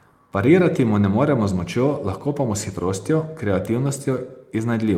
Parirati mu ne moremo z močjo, lahko pa mu s hitrostjo, kreativnostjo, iznajdljivostjo.